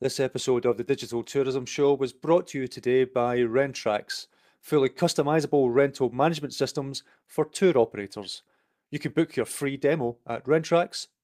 This episode of the Digital Tourism Show was brought to you today by Rentrax, fully customizable rental management systems for tour operators. You can book your free demo at rentrax.com.